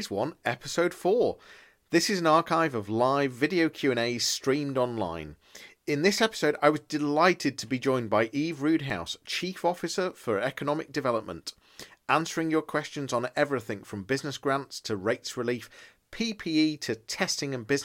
1, Episode 4. This is an archive of live video Q&A streamed online. In this episode, I was delighted to be joined by Eve Roodhouse, Chief Officer for Economic Development, answering your questions on everything from business grants to rates relief, PPE to testing and business